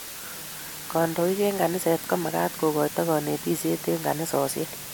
kandoik ab kanisa ko magat kokoito kanetishet eng kanisoshek